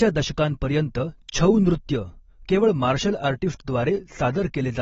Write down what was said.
दशकांपर्यंत, छऊ नृत्य केवळ मार्शल आर्टिस्टद्वारे सादर केले